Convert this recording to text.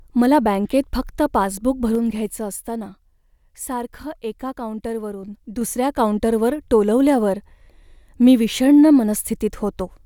मला बँकेत फक्त पासबुक भरून घ्यायचं असताना सारखं एका काऊंटरवरून दुसऱ्या काऊंटरवर टोलवल्यावर मी विषण्ण मनःस्थितीत होतो.